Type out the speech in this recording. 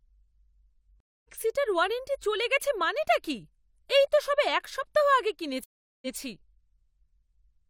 মিক্সিটার warranty চলে গেছে মানেটা কী? এই তো সবে এক সপ্তাহ আগে কিনেছি!